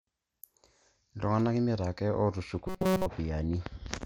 Iltung'anak imiet ake ootushukutuo iropiyinani